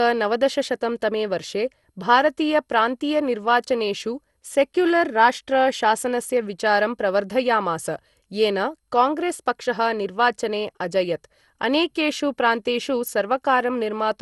नवदशशतं तमे वर्षे भारतीय प्रान्तीय निर्वाचनेषु सेक्युलर् राष्ट्र शासनस्य विचारं प्रवर्धयामास, येन काङ्ग्रेस् पक्षः निर्वाचने अजयत्, अनेकेषु प्रान्तेषु सर्वकारं निर्मातुं